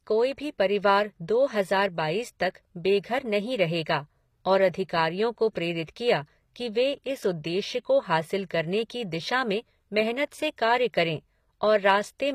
कोई भी परिवार दो हजार बाईस तक बेघर नहीं रहेगा, और अधिकारियों को प्रेरित किया कि वे इस उद्देश्य को हासिल करने की दिशा में मेहनत से कार्य करें, और रास्ते